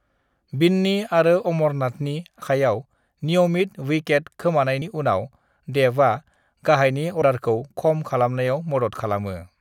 बिन्नी आरो अमरनाथनि आखाइयाव नियमित विकेट खोमानायनि उनाव देवआ गाहायनि अर्डारखौ खम खालामनायाव मदद खालामो।